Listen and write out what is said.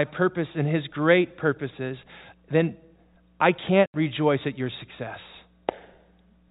purpose and His great purposes, then I can't rejoice at your success